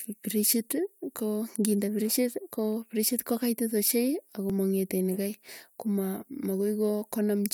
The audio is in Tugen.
frechiti koo nginde frichit koo frichit ko kaitit ochei, ako makeng'ete nekai komaa makoi ko makoi konaam,